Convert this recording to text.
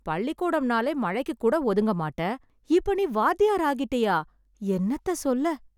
பள்ளிகூடம்னாலே மழைக்குக் கூட ஒதுங்க மாட்ட.இப்ப, நீ வாத்தியார் ஆகிட்டயா. என்னத்த சொல்ல.